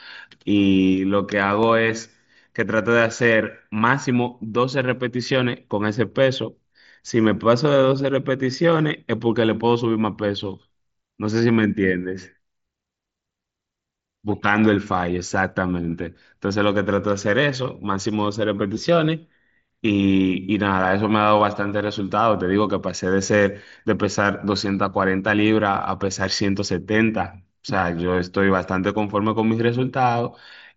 y lo que hago es que trato de hacer máximo 12 repeticiones con ese peso. Si me paso de 12 repeticiones es porque le puedo subir más peso. No sé si me entiendes. Buscando el fallo, exactamente. Entonces lo que trato de hacer eso, máximo 12 repeticiones y, y nada, eso me ha dado bastante resultado. Te digo que pasé de ser, de pesar 240 libras a pesar ciento setenta O sea, yo estoy bastante conforme con mis resultados